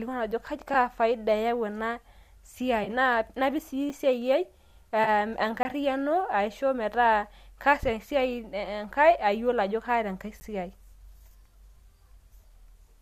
kaa faida eyau ena, napik sii esiai ai enkariyiano ajo kaas esiai ayiolo ajo kaata enkae siai.